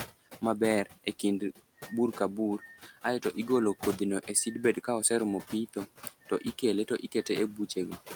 maber e kind bur ka bur, aeto igolo kodhi no e seedbed ka oseromo pitho to ikele to ikete e buchego.